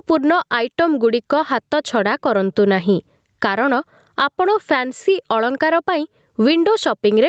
ଆଇଟମ୍‌ଗୁଡ଼ିକ ହାତଛଡ଼ା କରନ୍ତୁ ନାହିଁ କାରଣ ଆପଣ ଫ୍ୟାନ୍ସି ଅଳଙ୍କାର ପାଇଁ ୱିଣ୍ଡୋ ଶପିଂରେ